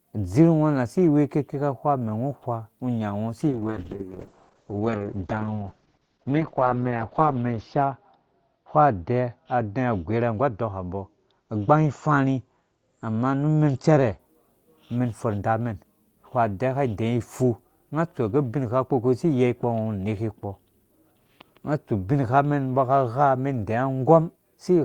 adzirhngo nasi iweke kika ahwa umɛ ungo uhwa ungo unya ungo usi iwɛrh wɛrh udarhungo umɛn ihwa awɛ ahwa a amɛ̃ isha hwa ade ka indɛɛ ifu ungo atsu agɛ ubingha kpurkpi. kus si iyei kpɔ ungo ungo uneka kpɔ unga atsu ubing hamɛn umbɔ aka agha umɛn